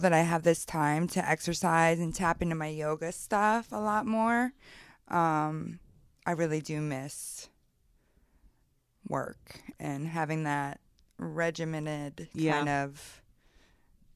that I have this time to exercise and tap into my yoga stuff a lot more, um, I really do miss work and having that regimented yeah. kind of